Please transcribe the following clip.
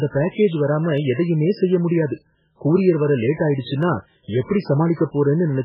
அந்தப் பேக்கேஜ் வராம எதையுமே செய்ய முடியாது. கூரியர் வர லேட் ஆயிடுச்சுனா எப்படி சமாளிக்கப் போறேன்னு